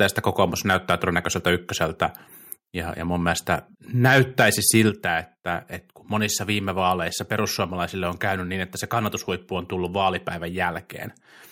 Kokoomus näyttää todennäköiseltä ykköseltä – ja, ja mun mielestä näyttäisi siltä, että, että kun monissa viime vaaleissa perussuomalaisille on käynyt niin, että se kannatushuippu on tullut vaalipäivän jälkeen.